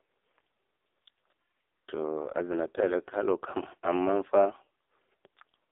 toh azunna nta gadaka halau kam aman fa